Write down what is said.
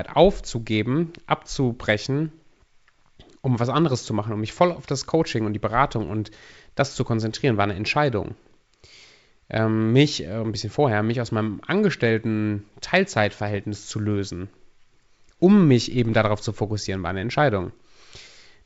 aufzugeben, abzubrechen, um was anderes zu machen, um mich voll auf das Coaching und die Beratung und das zu konzentrieren, war eine Entscheidung. Ähm, mich, äh, ein bisschen vorher, mich aus meinem angestellten Teilzeitverhältnis zu lösen, um mich eben darauf zu fokussieren, war eine Entscheidung.